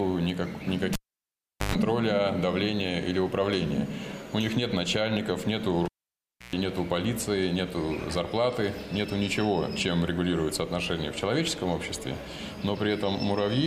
никак, никаких контроля, давления или управления. У них нет начальников, нет нет полиции, нет зарплаты, нет ничего, чем регулируются отношения в человеческом обществе. Но при этом муравьи,